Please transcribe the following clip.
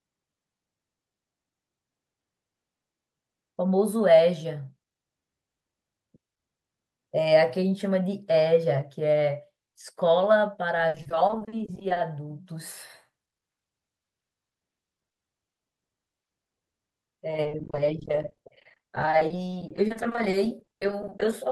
famoso EJA. É, aqui a gente chama de EJA, que é Escola para Jovens e Adultos, é o EJA. Aí eu já trabalhei, eu, eu sou